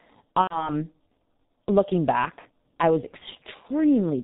um, looking back, I was extremely